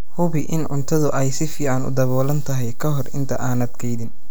Hubi in cuntadu ay si fiican u daboolan tahay ka hor inta aanad kaydin.